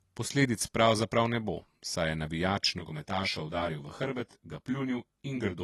Posledic pravzaprav ne bo, saj je navijač nogometaša udaril v hrbet, ga pljunil in grdo